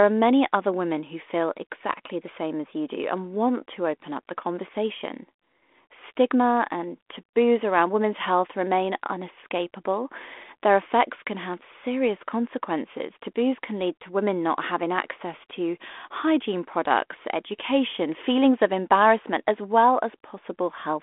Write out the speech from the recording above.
are many other women who feel exactly the same as you do and want to open up the conversation. Stigma and taboos around women's health remain unescapable. Their effects can have serious consequences. Taboos can lead to women not having access to hygiene products, education, feelings of embarrassment, as well as possible health